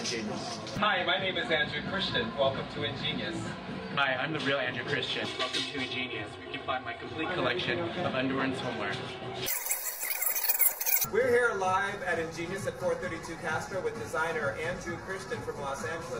Injeanious. Hi, my name is Andrew Christian. Welcome to Injeanious. Hi, I'm the real Andrew Christian. Welcome to Injeanious. We can find my complete collection of underwear and swimwear. We're here live at Injeanious at 432 Castro with designer Andrew Christian from Los Angeles.